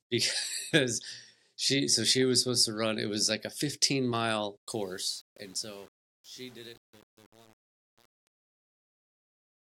because she so she was supposed to run. It was like a 15 mile course, and so she did it the the one the one lap, and then me and Hannah and Mitchell